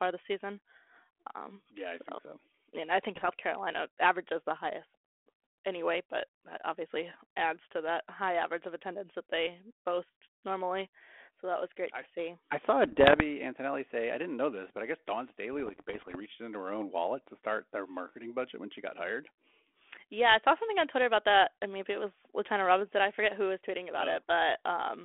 far this season. Um, yeah, I so, think so. And I think South Carolina averages the highest anyway, but that obviously adds to that high average of attendance that they boast normally. So that was great I, to see. I saw Debbie Antonelli say, I didn't know this, but I guess Dawn Staley like basically reached into her own wallet to start their marketing budget when she got hired. Yeah, I saw something on Twitter about that, mean, maybe it was LaChina Robinson. I forget who was tweeting about oh. it, but um,